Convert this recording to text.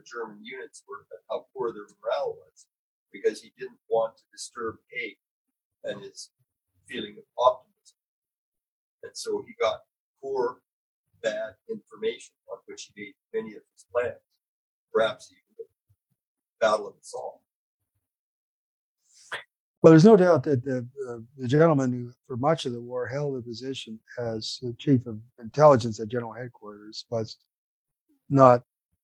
the German units were and how poor their morale was because he didn't want to disturb Haig and his feeling of optimism. And so he got poor, bad information on which he made many of his plans, perhaps even the Battle of the Somme. there's no doubt that the, uh, the, gentleman who, for much of the war, held the position as chief of intelligence at General Headquarters was not